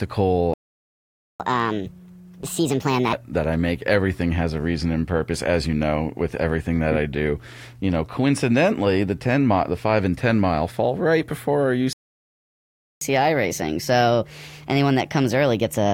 tactical um, season plan that that I make. Everything has a reason and purpose, as you know, with everything that I do. You know, coincidentally, the ten mile, the five and ten mile fall right before our UCI racing. So anyone that comes early gets a